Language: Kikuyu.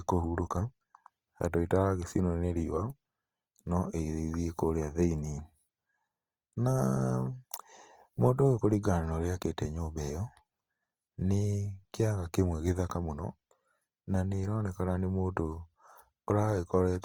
kúhurũka, handũ ĩtaragĩcinwo nĩ riũa no ĩgĩthiĩ kũrĩa thĩniĩ. Na mũndũ uyũ kũringana na ũrĩa akite nyũmba ĩyo, nĩ kĩaga kĩmwe gĩthaka mũno, na nĩ kuronekana nĩ mũndu uragĩkoretwo